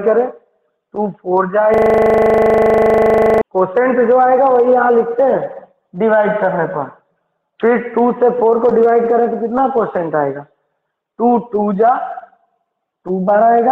करें two four जाए quotient जो आएगा वही यहाँ लिखते हैं डिवाइड करने पर फिर टू से फोर को डिवाइड करें तो कितना क्वेश्चन आएगा टू टू जा टू बार आएगा